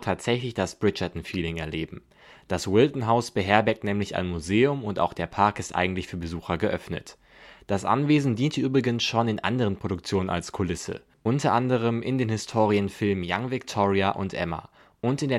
tatsächlich das Bridgerton-Feeling erleben. Das Wilton House beherbergt nämlich ein Museum und auch der Park ist eigentlich für Besucher geöffnet. Das Anwesen diente übrigens schon in anderen Produktionen als Kulisse, unter anderem in den Historienfilmen Young Victoria und Emma und in der